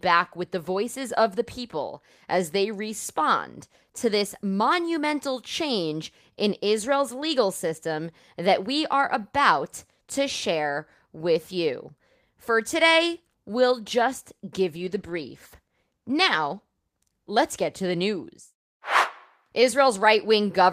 back with the voices of the people as they respond to this monumental change in Israel's legal system that we are about to share with you. For today, we'll just give you the brief. Now, let's get to the news. Israel's right wing